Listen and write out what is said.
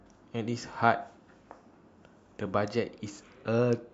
at its heart the budget is A